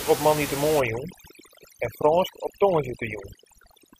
op moandeitemoarn jûn en Frânsk op tongersdeitejûn.